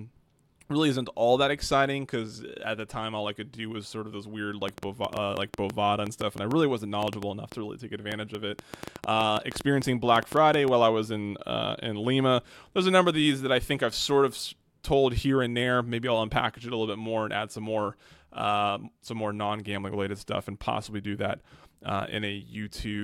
really isn't all that exciting because at the time all I could do was sort of those weird like Bova, uh, like Bovada and stuff, and I really wasn't knowledgeable enough to really take advantage of it. Uh, experiencing Black Friday while I was in uh, in Lima, there's a number of these that I think I've sort of told here and there. Maybe I'll unpackage it a little bit more and add some more um, some more non-gambling related stuff, and possibly do that uh, in a YouTube